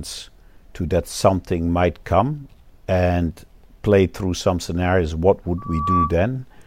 to that something might come and play through some scenarios. What would we do then